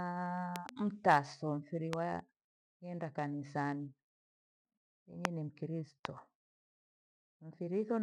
waa- mtaso mfiri wa enda kanisani. Mimi ni mkristu, mfiritho